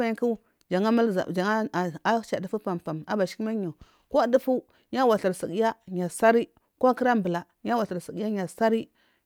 afayi ku jan amul zab jen ancha dufu pampam abashikimai ko dufu ya awathawi sugiya nya asari ko kara aga mbula yu athuri sugiya.